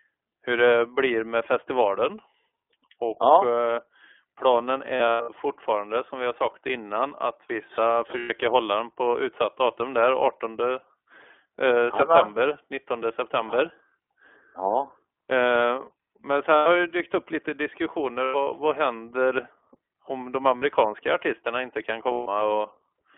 hur det blir med festivalen. Och ja. Eh, planen är fortfarande, som vi har sagt innan, att vi ska försöka hålla den på utsatt datum där, 18 september, 19 september. Ja. Men sen har det dykt upp lite diskussioner, vad, vad händer om de amerikanska artisterna inte kan komma och,